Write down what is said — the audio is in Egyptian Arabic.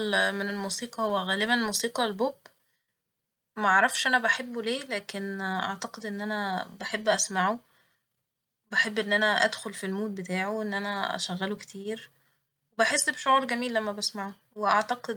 من الموسيقى هو غالبا موسيقى البوب ، معرفش أنا بحبه ليه لكن أعتقد إن أنا بحب أسمعه بحب إن أنا أدخل في المود بتاعه إن أنا أشغله كتير وبحس بشعور جميل لما بسمعه وأعتقد